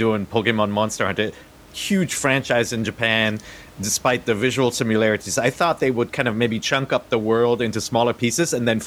doing Pokemon Monster Hunter huge franchise in Japan, despite the visual similarities. I thought they would kind of maybe chunk up the world into smaller pieces and then